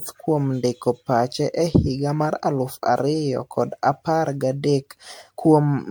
kuon ndiko pache ehiga mar alufu ariyo kod apar gadek kuom